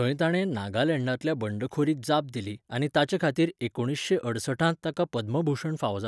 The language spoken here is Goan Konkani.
थंय ताणें नागालँडांतल्या बंडखोरीक जाप दिली आनी ताचेखातीर एकुणीसशें अडसठांत ताका पद्मभूषण फाव जालो.